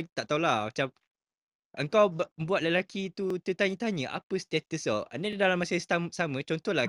tak tahulah macam Engkau buat lelaki tu tertanya-tanya apa status kau. Ini dalam masa yang sama. Contohlah